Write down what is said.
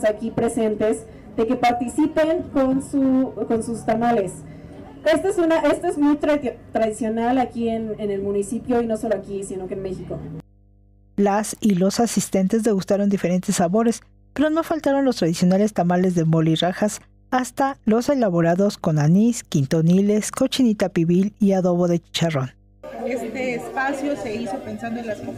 aquí presentes de que participen con, su, con sus tamales. Esta es, una, esto es muy tradicional aquí en, el municipio y no solo aquí, sino que en México. Las y los asistentes degustaron diferentes sabores, pero no faltaron los tradicionales tamales de mole y rajas, hasta los elaborados con anís, quintoniles, cochinita pibil y adobo de chicharrón. Este espacio se hizo pensando en las